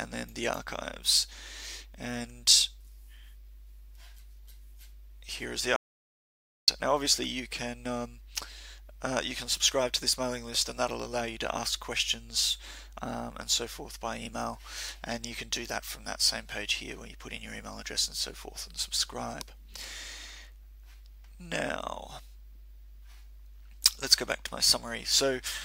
and then the archives, and here is the Now, obviously, you can um, uh, you can subscribe to this mailing list and that'll allow you to ask questions um, and so forth by email and you can do that from that same page here where you put in your email address and so forth and subscribe. Now let's go back to my summary. So